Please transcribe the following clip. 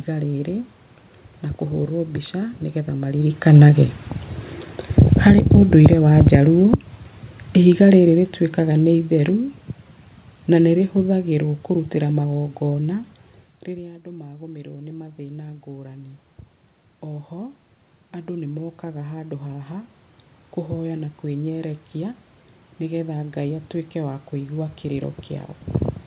rĩrĩ na kũhũrwo mbica maririkanage. Harĩ ũndũire wa Njaruo, ihiga rĩrĩ rĩtuĩkaga nĩ itheru na nĩ rĩhũthagĩrwo kũrutĩrwo magongona, rĩrĩa andũ magomerwo nĩ mathĩna ngũrani, oho andũ nĩmokaga handũ haha kũhoya na kwĩnyerekia nĩ getha Ngai atuĩke wa kũigua kĩrĩro kĩao.